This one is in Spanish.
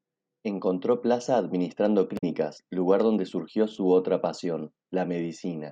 Encontró plaza administrando clínicas, lugar donde surgió su otra pasión: la medicina.